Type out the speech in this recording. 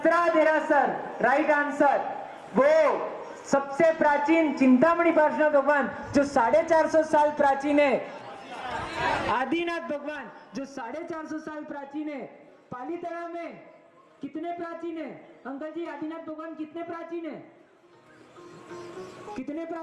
सत्रह sir right answer वो सबसे प्राचीन चिंतामणि पार्षद भगवान जो साढ़े चार सौ साल प्राचीन है आदिनाथ भगवान जो साढ़े चार सौ साल प्राचीन है पालीतला में कितने प्राचीन है अंकल जी आदिनाथ भगवान कितने प्राचीन है कितने